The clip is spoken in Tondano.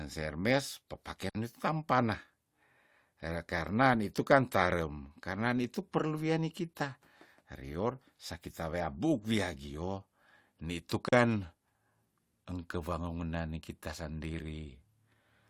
sermes pepake nuitampana rekarna nitukan tarem karna nitu perlu wianikita rior sakita weabuk wiagio nitu kan engke wangagunan nikita sandiri